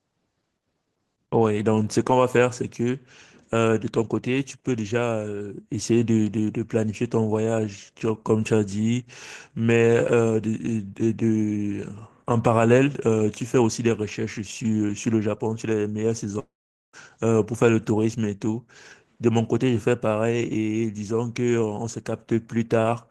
Oui, donc ce qu'on va faire, c'est que euh, de ton côté, tu peux déjà euh, essayer de, de, de planifier ton voyage, tu vois, comme tu as dit, mais euh, de, de, de- en parallèle, euh, tu fais aussi des recherches sur, sur le Japon, sur les meilleures saisons euh, pour faire le tourisme et tout. De mon côté, je fais pareil et disons que euh, on se capte plus tard